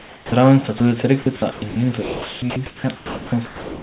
Zraven sta tudi cerkvica in mlin v avstrijskem alpskem slogu.